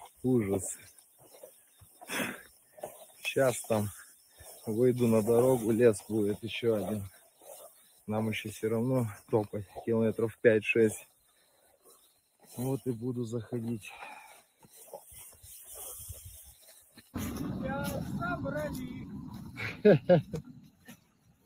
Ужас. Сейчас там выйду на дорогу, лес будет еще один. Нам еще все равно топать километров 5-6. Вот и буду заходить. Собрали.